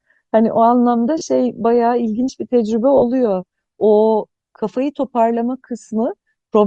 Hani o anlamda şey bayağı ilginç bir tecrübe oluyor. O kafayı toparlama kısmı